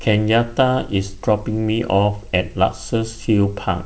Kenyatta IS dropping Me off At Luxus Hill Park